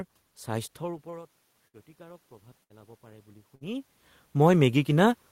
স্বাস্থ্যৰ ওপৰত ক্ষতিকাৰক প্ৰভাৱ পেলাব পাৰে বুলি শুনি মই মেগি কিনা